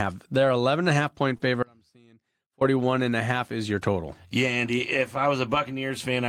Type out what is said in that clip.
half. They're 11 and a half point favorite 41 and a half is your total. Yeah, Andy, if I was a Buccaneers fan, I